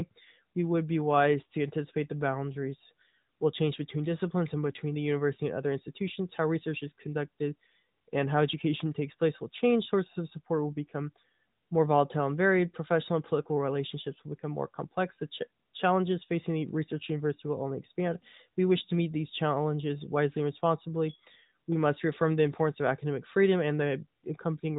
We would be wise to anticipate the boundaries will change between disciplines and between the university and other institutions. How research is conducted and how education takes place will change. Sources of support will become more volatile and varied. Professional and political relationships will become more complex. The ch- challenges facing the research university will only expand. We wish to meet these challenges wisely and responsibly. We must reaffirm the importance of academic freedom and the accompanying